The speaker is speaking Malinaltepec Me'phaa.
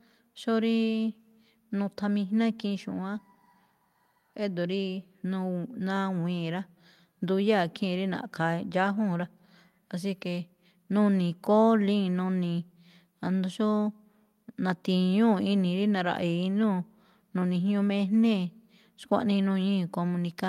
xóo rí nuthanmijná ikhiin xu̱wán, ído̱ rí nu- nawii̱n rá, nduyáa̱ khii̱n rí na̱ꞌkha̱a dxájúu̱n rá, así que nuni̱i̱ kólii̱n nuni̱i̱ ajndo xóo na̱ti̱ñúu̱ ini̱i̱ rí na̱ra̱ꞌe̱e̱ inúu̱, nu̱ni̱jñ ejnée̱. Xkuaꞌnii nuñíi̱ comunicar